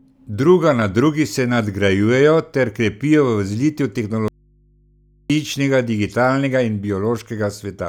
Druga na drugi se nadgrajujejo ter krepijo v zlitju tehnologij fizičnega, digitalnega in biološkega sveta.